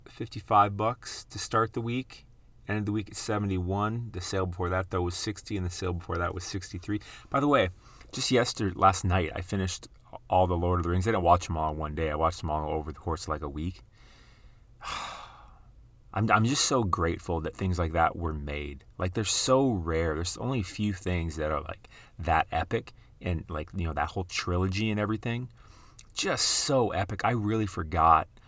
55 bucks to start the week. End of the week at 71. The sale before that, though, was 60, and the sale before that was 63. By the way, just yesterday, last night, I finished all the Lord of the Rings. I didn't watch them all in one day. I watched them all over the course of like a week. I'm, I'm just so grateful that things like that were made. Like they're so rare. There's only a few things that are like that epic and like, you know, that whole trilogy and everything. Just so epic. I really forgot